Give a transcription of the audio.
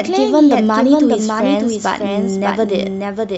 claimed he had given the money to his friend but never did